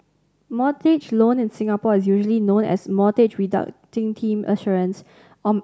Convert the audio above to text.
mortgage loan in Singapore is usually known as Mortgage Term Assurance or